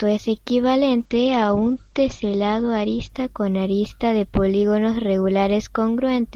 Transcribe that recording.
es equivalente a un teselado arista con arista de polígonos regulares congruentes.